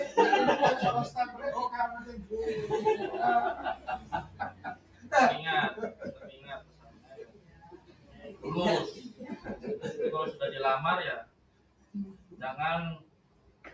salah stempel oh karo sing ndi. Ingat, ingat. Lulus. Kalau sudah dilamar ya jangan